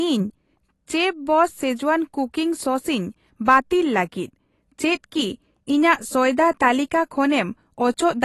ᱤᱧ chef boss Schezwan cooking sauce ᱤᱧ bottle ᱞᱟᱹᱜᱤᱫ, ᱪᱮᱫ ᱠᱤ ᱤᱧᱟᱹᱜ ᱥᱚᱭᱫᱟ ᱛᱟᱹᱞᱤᱠᱟ ᱠᱷᱚᱱᱮᱢ ᱚᱪᱚᱜ